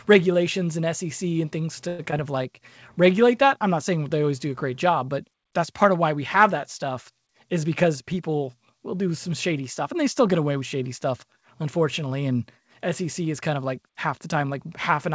regulations and SEC and things to kind of like regulate that. I'm not saying they always do a great job, but that's part of why we have that stuff is because people will do some shady stuff and they still get away with shady stuff, unfortunately. And SEC is kind of like half the time, like half an